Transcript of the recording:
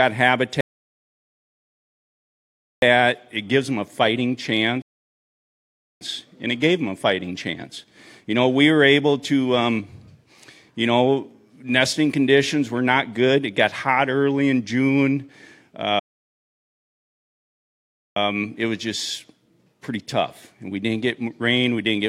got habitat, it gives them a fighting chance, and it gave them a fighting chance. You know, we were able to, um, you know, nesting conditions were not good. It got hot early in June. Um, it was just pretty tough. And we didn't get rain, we didn't get